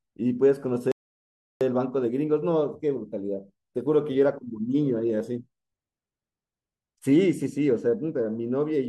y puedes conocer el banco de gringos. No, qué brutalidad. Te juro que yo era como un niño ahí así. Sí, sí, sí, o sea, puta, mi novia y